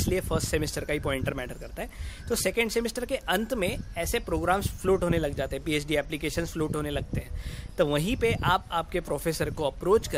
इसलिए first semester का ही pointer matter करता है तो सेकेंड सेमेस्टर के अंत में ऐसे प्रोग्राम्स फ्लोट होने लग जाते हैं पी डी एप्लीकेशन फ्लोट होने लगते हैं तो वहीं पे आप आपके प्रोफेसर को अप्रोच